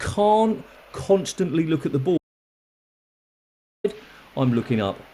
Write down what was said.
can't constantly look at the ball. I'm looking up.